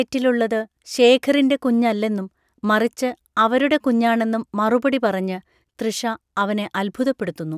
വയറ്റിലുള്ളത് ശേഖറിൻ്റെ കുഞ്ഞല്ലെന്നും മറിച്ച് അവരുടെ കുഞ്ഞാണെന്നും മറുപടി പറഞ്ഞ് തൃഷ അവനെ അത്ഭുതപ്പെടുത്തുന്നു.